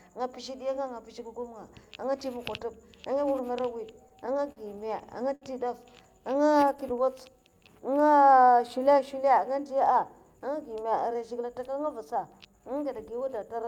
nga mpeza diya nga, nga mpeza gougum nga n'nag ntyi mokwotub' anga mwur marawudh' anga gi meme? N'nag ntyi daf, nga nkid nwtsika nga nshula nshula anga. an'nga ndiya'a anga gimme arai zhigile n'takahanga avasa anga gada gui wadata